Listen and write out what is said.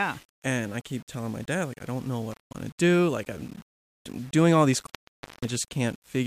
And I keep telling my dad like I don't know what want to do. Like I'm doing all these just can't figure